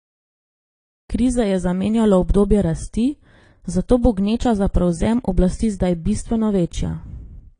Biblijskih sedem let krize je zamenjalo obdobje rasti, zato bo gneča za prevzem oblasti zdaj bistveno večja.